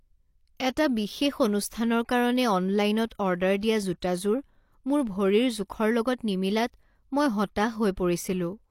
এটা বিশেষ অনুষ্ঠানৰ কাৰণে অনলাইনত অৰ্ডাৰ দিয়া জোতাযোৰ মোৰ ভৰিৰ জোখৰ লগত নিমিলাত মই হতাশ হৈ পৰিছিলোঁ।